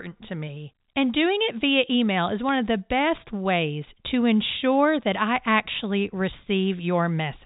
to me, and doing it via email is one of the best ways to ensure that I actually receive your